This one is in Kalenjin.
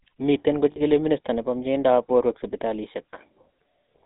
Miten kochigili minister nepo myeindap porwek sipitalishek